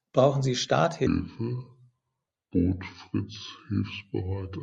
Brauchen Sie Starthilfe?, bot Fritz hilfsbereit